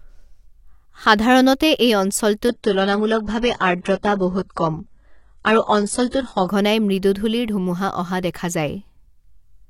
সাধাৰণতে এই অঞ্চলটোত তুলনামূলকভাৱে আৰ্দ্ৰতা বহুত কম, আৰু অঞ্চলটোত সঘনাই মৃদু ধূলিৰ ধুমুহা অহা দেখা যায়।